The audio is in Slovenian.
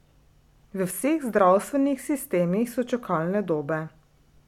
V vseh zdravstvenih sistemih so čakalne dobe.